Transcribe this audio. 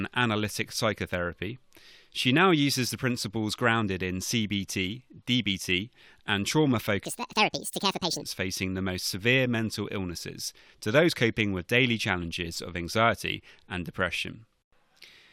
analytic psychotherapy. She now uses the principles grounded in CBT, DBT, and trauma focused th- therapies to care for patients facing the most severe mental illnesses, to those coping with daily challenges of anxiety and depression.